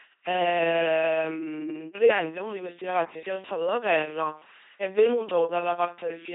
Ehm, praticamente uno di questi ragazzi si è alzato da terra, è venuto dalla parte del